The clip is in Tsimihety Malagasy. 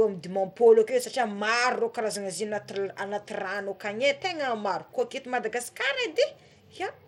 amigny dimapolo akeo satria maro karazana zegny anaty rano akagny ety é tegna maro ko aketo Madagasikara edy ia.